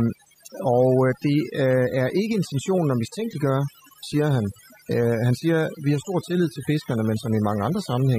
og øh, det øh, er ikke intentionen at mistænkeliggøre, siger han. Øh, han siger, vi har stor tillid til fiskerne, men som i mange andre sammenhænge,